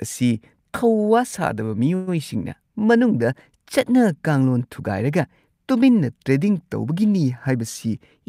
ꯑꯁꯤ ꯊꯧ-ꯋꯥ ꯁꯥꯗꯕ ꯃꯤꯑꯣꯏꯁꯤꯡꯅ ꯃꯅꯨꯡꯗ ꯆꯠꯅ-ꯀꯥꯡꯂꯣꯟ ꯊꯨꯒꯥꯏꯔꯒ ꯇꯨꯃꯤꯟꯅ ꯇ꯭ꯔꯦꯗꯤꯡ ꯇꯧꯕꯒꯤꯅꯤ ꯍꯥꯏꯕꯁꯤ